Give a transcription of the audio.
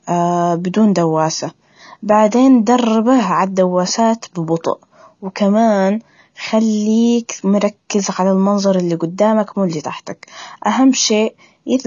بدون دواسة, بعدين دربه عالدواسات ببطئ, وكمان خليك مركز عالمنظر اللي قدامك مو اللي تحتك, أهم شئ,